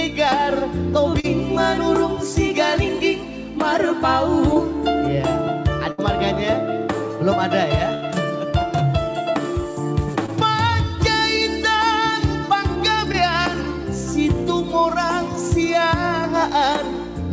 regar, tobing manurung si galinggi marpau ya ada marganya belum ada ya Pajaitan panggabean situ morang siahaan